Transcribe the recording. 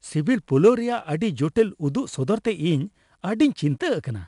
ᱥᱤᱵᱤᱞ ᱯᱩᱞᱟᱣ ᱨᱮᱭᱟᱜ ᱟᱹᱰᱤ ᱡᱚᱴᱤᱞ ᱩᱫᱩᱜ ᱥᱚᱫᱚᱨᱛᱮ ᱤᱧ ᱟᱹᱰᱤᱧ ᱪᱤᱱᱛᱟᱹ ᱟᱠᱟᱱᱟ ᱾